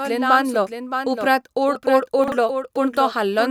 लांब सुतलेन बांदलो, उपरांत ओड ओड ओडलो पूण तो हाल्लो